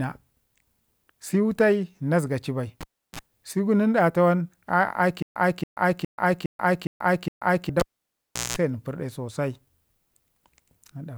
seu tai na zəga ci, bai sen gu nən ɗatawan aiki mase nin pərdai sosai.